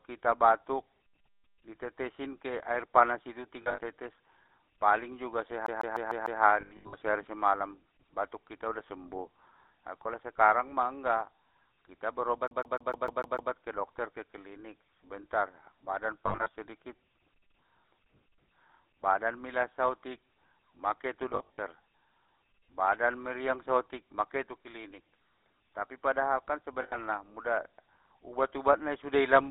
kita batuk, i tetesin ke air panas itu tiga tetes, paling juga sehari juga sehari semalam batuk kita udah sembuh, kalo sekarang ma enggak kita berobat ke dokter ke klinik sebentar, badan panas sedikit, badan milas saotik ma ketu dokter, badan meriang sotik ma ke tuklinik, tapi padahal kan sebenarna muda mu ubat ubat nai sude na, di